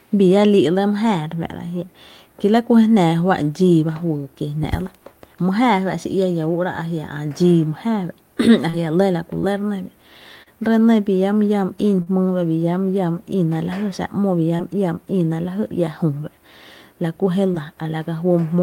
bii llá lii’ lɇ my jáaá re fáá’ra ki la kú je jnaa dxii ba juyy kie jná’ ki la ku xi iá iä úu’ráá’ fá’ a jia’ ä’ dxii my jáá fa’, ajia’ lɇ la ku lɇ re nɇ fa´’, re nɇ bii llá my lláa my ín jmýy, bii llá my lláa my ína lajy xáá’ ‘mo lajy ia jü fa’, la ku je la a la ka juy my jmóo